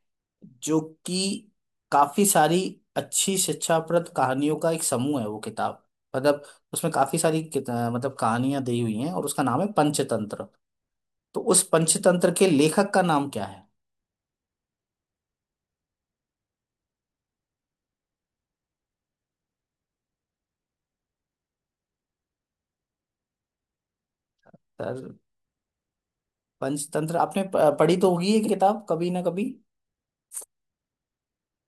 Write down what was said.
जो कि काफी सारी अच्छी शिक्षाप्रद कहानियों का एक समूह है वो किताब मतलब उसमें काफी सारी कित- मतलब कहानियां दी हुई हैं और उसका नाम है पंचतंत्र तो उस पंचतंत्र के लेखक का नाम क्या है सर पंचतंत्र आपने प- पढ़ी तो होगी ये किताब कभी ना कभी